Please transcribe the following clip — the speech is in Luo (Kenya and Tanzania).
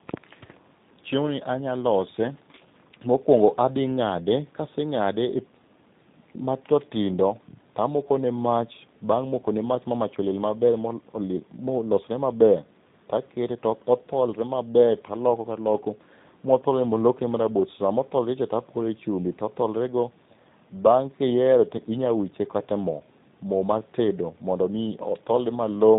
Chiemoni anya lose, mokuongo adhi ng'ade, kase ng'ade matindo tindo tamoko ne mach. Bang' mokone mach ma mach oliel maber molosre maber, to akete to otholre maber taloko taloko motholre molokre marabuor, to sama otholre cha taole chumbi otholrego bang'e kihero to inyalo wiche kata mo, mo mar tedo mondo mi otholre malong'o